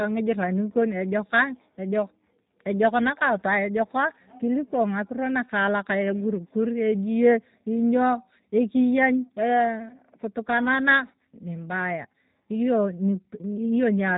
ng’ijiranin kon, ejoka, ejok, ejok nakaatoa ejoka kiliko ng’akuro lakaalaka, ekurukur, ejie iny’o, ekiyeny ee kutukanana nimbaya iyo ni iyo ni